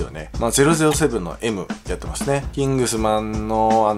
よね。まあ、007の M やってますね。キングスマンのあ